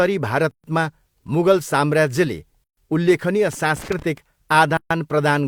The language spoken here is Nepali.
उत्तरी भारतमा मुगल साम्राज्यले उल्लेखनीय सांस्कृतिक आदानप्रदान